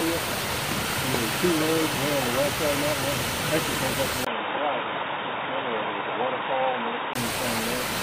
here. There were two roads, one on the right side and that one. Actually comes up one on the right. One of them was a waterfall and the next one was down there.